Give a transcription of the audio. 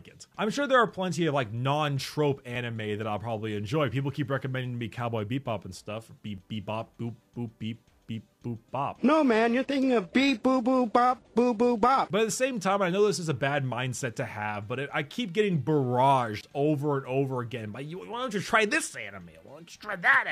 it i'm sure there are plenty of like non-trope anime that i'll probably enjoy people keep recommending me cowboy bebop and stuff be bebop boop boop beep beep boop bop. No, man, you're thinking of beep boop boop bop boop boop bop. But at the same time, I know this is a bad mindset to have, but it, I keep getting barraged over and over again by Why don't you try this anime? Why don't you try that